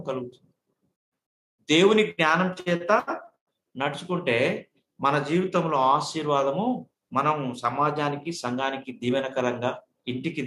కలుగుతుంది దేవుని జ్ఞానం చేత నడుచుకుంటే మన జీవితంలో ఆశీర్వాదము మనం సమాజానికి సంఘానికి దీవెనకరంగా ఇంటికి